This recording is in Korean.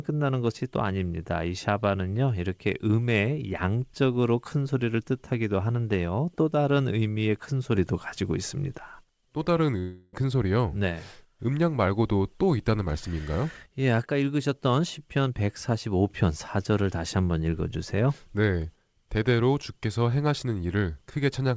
끝나는 것이 또 아닙니다. 이 샤바는요, 이렇게 음의 양적으로 큰 소리를 뜻하기도 하는데요. 또 다른 의미의 큰 소리도 가지고 있습니다. 또 다른 큰 소리요? 네. 음량 말고도 또 있다는 말씀인가요? 예, 아까 읽으셨던 시편 145편 4절을 다시 한번 읽어 주세요. 네. 대대로 주께서 행하시는 일을 크게